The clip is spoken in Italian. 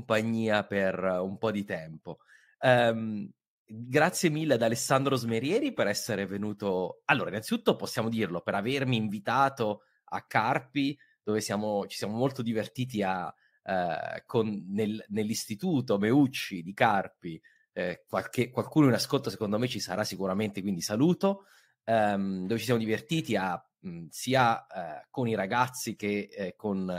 compagnia per un po' di tempo. Um, grazie mille ad Alessandro Smerieri per essere venuto. Allora, innanzitutto possiamo dirlo, per avermi invitato a Carpi, dove siamo, ci siamo molto divertiti a eh, con, nel, nell'istituto Meucci di Carpi, eh, qualche, qualcuno in ascolto secondo me ci sarà sicuramente, quindi saluto, ehm, dove ci siamo divertiti a, mh, mm, sia eh, con i ragazzi che eh, con